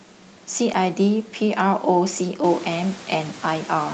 C I D P R O C O M and I R